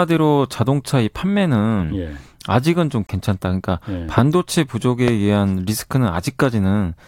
한마디로 자동차 이 판매는 예. 아직은 좀 괜찮다. 그러니까 예. 반도체 부족에 의한 리스크는 아직까지는